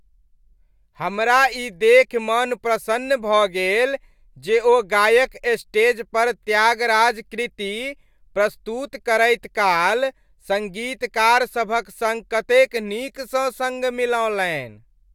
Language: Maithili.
हमरा ई देखि मन प्रसन्न भऽ गेल जे ओ गायक स्टेज पर त्यागराज कृति प्रस्तुत करैत काल सङ्गीतकार सभक संग कतेक नीकसँ सङ्ग मिलौलनि।